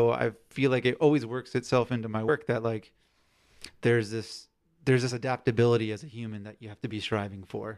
I feel like it always works itself into my work that like there's this there's this adaptability as a human that you have to be striving for.